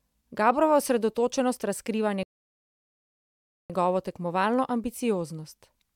Gabrova osredotočenost razkriva njegovo tekmovalno ambicioznost.